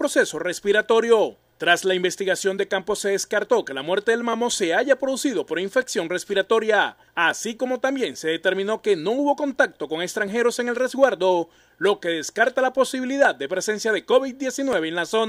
proceso respiratorio. Tras la investigación de campo se descartó que la muerte del mamo se haya producido por infección respiratoria, así como también se determinó que no hubo contacto con extranjeros en el resguardo, lo que descarta la posibilidad de presencia de COVID-19 en la